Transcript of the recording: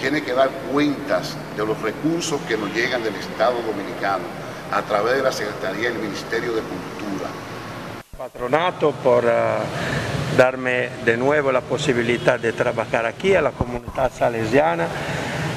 tiene que dar cuentas de los recursos que nos llegan del Estado Dominicano a través de la Secretaría del Ministerio de Cultura. Patronato por ah, darme de nuevo la posibilidad de trabajar aquí a la comunidad salesiana